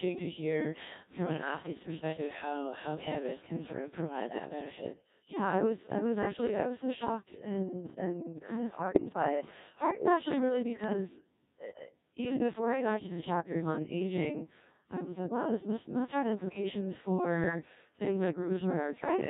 to hear from an athlete's perspective how how cannabis can sort of provide that benefit. Yeah, I was I was actually I was so shocked and and kind of heartened by it. Heartened actually really because uh, even before I got to the chapters on aging, I was like, wow, this must must have implications for things like rheumatoid arthritis